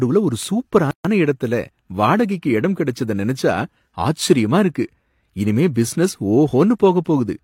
நடுவுல ஒரு சூப்பரான இடத்துல வாடகைக்கு இடம் கிடைச்சத நெனச்சா ஆச்சரியமா இருக்கு! இனிமே பிசினஸ் ஓஹோனு போகப் போகுது.